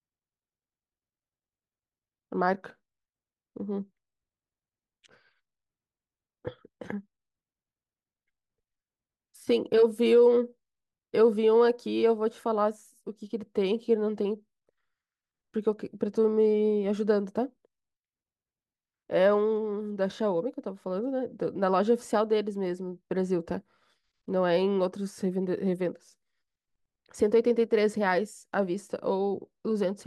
Marca. Uhum. Sim, eu vi um. Eu vi um aqui, eu vou te falar s- o que que ele tem, o que ele não tem, porque eu, que- pra tu me ajudando, tá? É um da Xiaomi que eu tava falando, né? Do- na loja oficial deles mesmo, no Brasil, tá? Não é em outros revende- revendas. R$ 183 reais à vista ou R$ 200